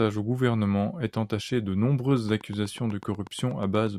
au gouvernement est entaché de nombreuses accusations de corruption à base